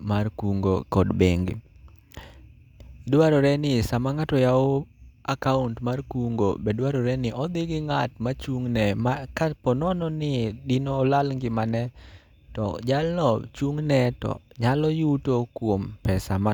mar kungo kod bengi. Dwarore ni sa ma ng'ato yawo akaunt mar kungo be dwarore ni odhi gi ng'at ma chung ne ma ka po nono ni di ne olal ngima ne to jalno chung' ne to nyalo yuto kuom pesa ma